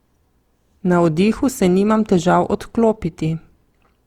Na oddihu se nimam težav odklopiti.